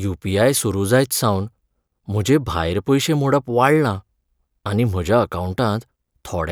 You. P. I. सुरू जायतसावन म्हजें भायर पयशे मोडप वाडलां आनी म्हज्या अकावंटांत थोडेच